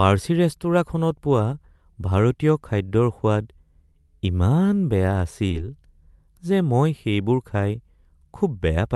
পাৰ্চী ৰেস্তোৰাঁখনত পোৱা ভাৰতীয় খাদ্যৰ সোৱাদ ইমান বেয়া আছিল যে মই সেইবোৰ খাই খুব বেয়া